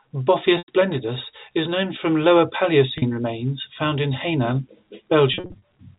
"Boffius splendidus" is known from Lower Paleocene remains found in Hainin, Belgium.